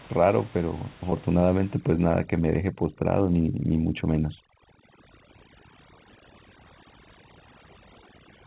raro, pero afortunadamente pues nada que me deje postrado ni, ni mucho menos.